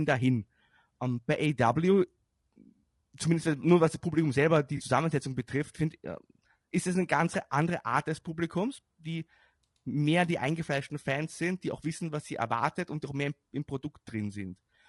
dahin. Um, ähm, bei AW zumindest nur was das Publikum selber, die Zusammensetzung betrifft, find, äh, ist es eine ganz andere Art des Publikums, die mehr die eingefleischten Fans sind, die auch wissen, was sie erwartet und auch mehr im, im Produkt drin sind.